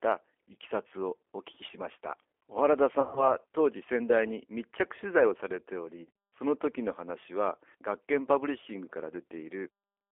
たいきさつをお聞きしました小原田さんは当時先代に密着取材をされておりその時の話は学研パブリッシングから出ている「